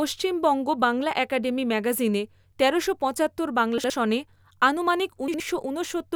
Paschimbanga Bangla academy ম্যাগাজিনে তেরোশো পচাত্তর বাংলা সনে আনুমানিক ঊনিশশো উনসত্তর